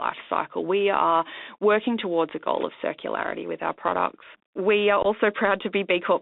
life cycle. We are working towards a goal of circularity with our products. We are also proud to be B Corp